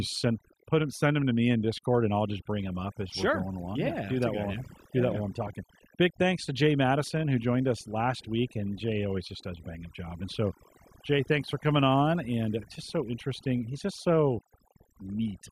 send put them send them to me in Discord, and I'll just bring them up as sure. we're going along. Yeah, yeah do that while do that while I'm talking. Big thanks to Jay Madison who joined us last week, and Jay always just does a bang up job. And so, Jay, thanks for coming on, and just so interesting. He's just so neat